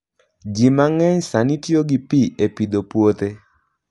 Ji mang'eny sani tiyo gi pi e pidho puothe.